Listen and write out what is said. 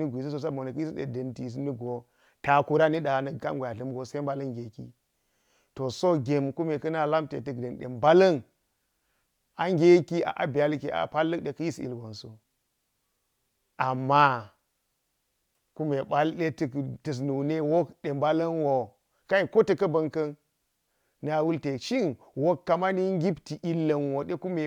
dak gwisiso saboda ka yishicho danti si dakgo takura nida a nala kangwe a tlamgo sa balan geki to so kunne kanna lamtide tak dande balan. A geki a byanki a pallakode kayis ilgonso. Amma kume palde tak tas nune wokde balan wo, kai kota ka bankan na wulde shin wolkde